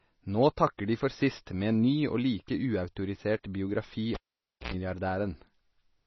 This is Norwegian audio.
Nå takker de for sist, med en ny og like uautorisert biografi tankmilliardæren.